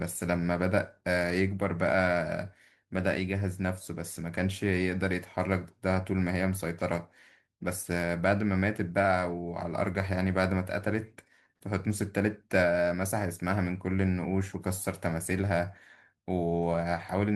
بس لما بدأ آه، يكبر بقى بدأ يجهز نفسه بس ما كانش يقدر يتحرك ضدها طول ما هي مسيطرة بس آه، بعد ما ماتت بقى وعلى الأرجح يعني بعد ما اتقتلت تحتمس التالت آه، مسح اسمها من كل النقوش وكسر تماثيلها وحاول إن